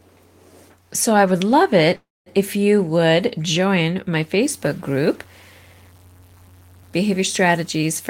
So, I would love it if you would join my Facebook group, Behavior Strategies for Class